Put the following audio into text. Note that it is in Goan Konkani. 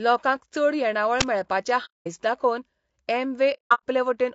लोकांक चड येणावळ मेळपाचें हांयस दाखोवन अॅमवे आपलेवटेन